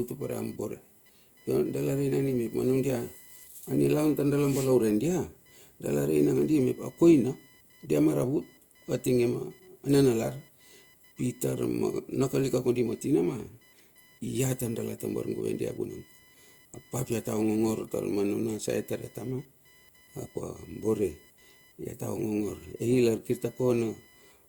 tupere abore. Dala rei nandi mep, anilaun tar dala balaure dia. Dala nangadi mep a koina. Dia maravut atinge ma nanalar. Pitar ma nakalik ka kondi ma tinamal. Iat tar dala tambar guve dia vunong, ap ia ta ongongor manuna saet tar ia tama ap a bore iata ongogor ai lar tar kirta kona